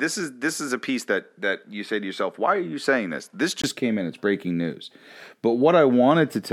this is this is a piece that that you say to yourself, why are you saying this? This just came in, it's breaking news. But what I wanted to